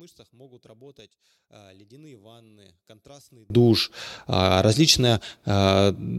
мышцах могут работать э, ледяные ванны, контрастный душ, э, различные, э,